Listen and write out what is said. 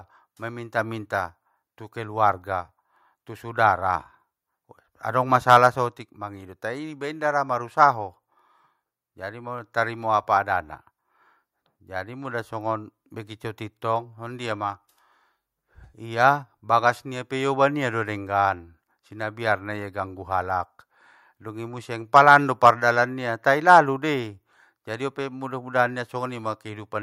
maminta minta tu keluarga, tu sudara, adong masalah sotik mangido tai iba inda ra marusaho. Jadi ma- tarimo apa adana, jadi mula songon bekicot i tong, songondiama? Ia, bagas nia pe ioban ia do denggan, sinabiarna ia i ganggu halak, dungi muse palan do pardalan nia tai lalu dei! Jadi hope mudah mudahan nia songonima kehidupan